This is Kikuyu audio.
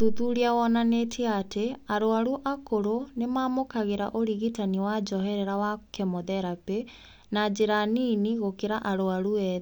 ũthuthuria wonanĩtie atĩ arwaru akũrũ nĩmamũkagĩra ũrigitani wa njoherera wa kemotherapĩ na njĩra nini gũkĩra arwaru